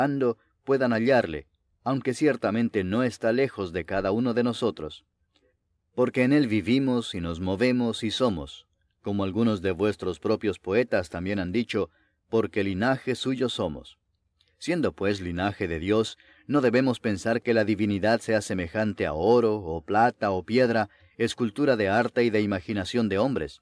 palpando, puedan hallarle, aunque ciertamente no está lejos de cada uno de nosotros. Porque en Él vivimos y nos movemos y somos, como algunos de vuestros propios poetas también han dicho, porque linaje suyo somos. Siendo pues linaje de Dios, no debemos pensar que la divinidad sea semejante a oro o plata o piedra, escultura de arte y de imaginación de hombres.